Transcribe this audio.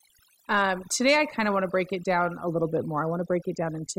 um, today, I kind of want to break it down a little bit more. I want to break it down into